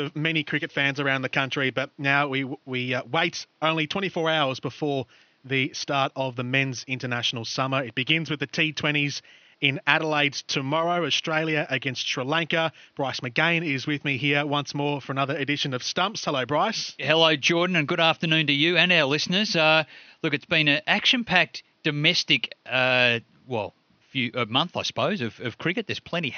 of many cricket fans around the country. But now we we uh, wait only 24 hours before the start of the men's international summer. It begins with the T20s in Adelaide tomorrow, Australia against Sri Lanka. Bryce McGain is with me here once more for another edition of Stumps. Hello, Bryce. Hello, Jordan, and good afternoon to you and our listeners. Uh, look, it's been an action packed domestic, uh, well, few a month, I suppose, of, of cricket. There's plenty